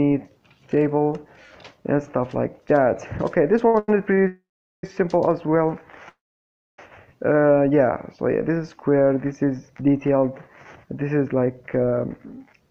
table and stuff like that. Okay, this one is pretty simple as well. Uh, yeah, so yeah, this is square, this is detailed, this is like um,